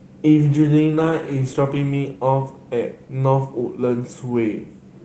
Evangelina is dropping me off at North Woodlands Way